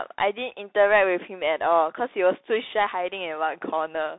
I didn't interact with him at all cause he was too shy hiding in one corner